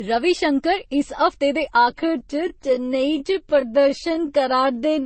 रवि शंकर इस हफ्ते दे आखर च चेन्नई च प्रदर्शन करा 'रदे